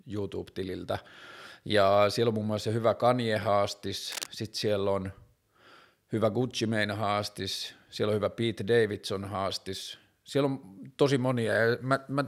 YouTube-tililtä. Ja siellä on muun muassa hyvä Kanye-haastis, sitten siellä on hyvä Gucci Mane haastis, siellä on hyvä Pete Davidson haastis, siellä on tosi monia ja mä, mä